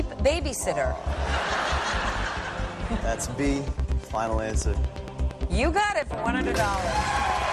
babysitter. That's B, final answer. You got it for $100. Going